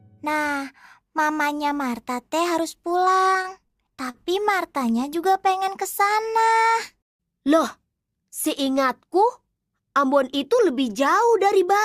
Nah, mamanya Marta teh harus pulang. Tapi Martanya juga pengen ke sana. Loh, seingatku Ambon itu lebih jauh dari